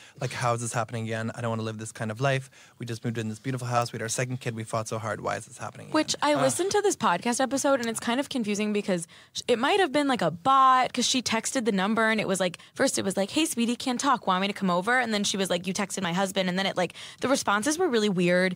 Like, how is this happening again? I don't want to live this kind of life. We just moved in this beautiful house. We had our second kid. We fought so hard. Why is this happening? Again? Which I listened to this podcast episode and it's kind of confusing because it might have been like a bot because she texted the number and it was like, first it was like, hey, sweetie, can't talk. Want me to come over? And then she was like, you texted my husband. And then it like, the responses were really weird.